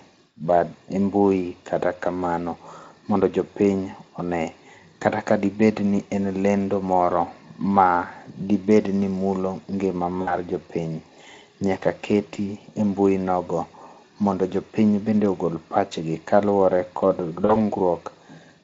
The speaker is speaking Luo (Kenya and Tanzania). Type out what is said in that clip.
bad, e mbui kata kamano mondo jopiny one, kata ka dibed ni en lendo moro ma dibed ni mulo ngima mar jopiny nyaka keti e mbui nogo mondo jopiny bende ogol pachgi kaluore kod dongruok